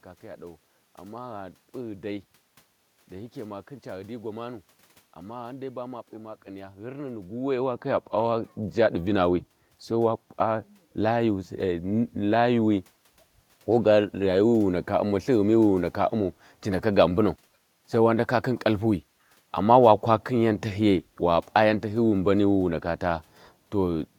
ndaka kiya dawan amma gha pu ghudai dashiki mahi khin ca ghudi gwamanu amma ghanda bama p’I ma k’hiniya ghurmina gu we wa khiya p’a wa ja di vinawi sai wa p’a laya ai Sai wa p’a layuwi ko ga sai wa p’a layu ai wi Koga rayu wi wiwu ndaka umau ci ndaka ga mbun au sai wa ndaka khin ƙapuwi amma wa kwa, khi yau tahiyai wa p’a yau tahiyi mbani wi wu ndaka taa to